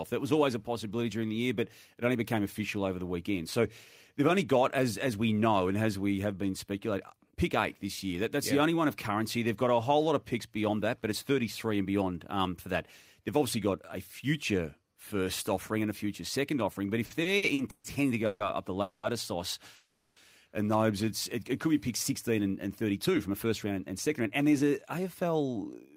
That was always a possibility during the year, but it only became official over the weekend. So they've only got, as as we know and as we have been speculating, pick eight this year. That, that's yeah. the only one of currency. They've got a whole lot of picks beyond that, but it's 33 and beyond um, for that. They've obviously got a future first offering and a future second offering, but if they're intending to go up the ladder sauce, and Nobes, it's it, it, could be pick 16 and, and 32 from a first round and, and second round. And there's a AFL